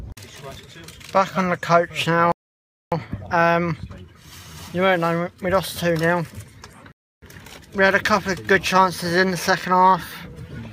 Back on the coach now. Um, you won't know, we lost 2 0. We had a couple of good chances in the second half.